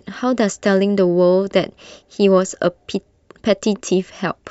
how does telling the world that he was A P petty thief help